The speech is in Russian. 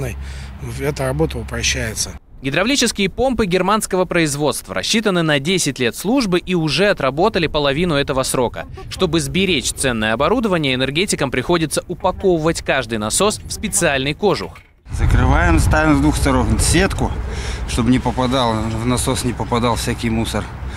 эта работа упрощается. Гидравлические помпы германского производства рассчитаны на 10 лет службы и уже отработали половину этого срока. Чтобы сберечь ценное оборудование, энергетикам приходится упаковывать каждый насос в специальный кожух. Закрываем, ставим с двух сторон сетку, чтобы не попадал, в насос не попадал всякий мусор.